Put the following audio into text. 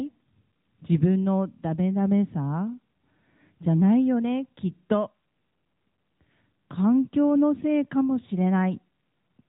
い自分のダメダメさじゃないよねきっと環境のせいかもしれない